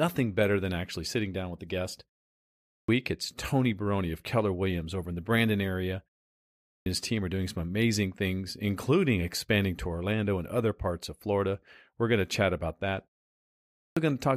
Nothing better than actually sitting down with the guest. week, it's Tony Baroni of Keller Williams over in the Brandon area. his team are doing some amazing things, including expanding to Orlando and other parts of Florida. We're going to chat about that. going to talk